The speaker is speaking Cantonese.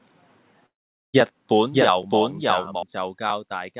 日本有網站就教大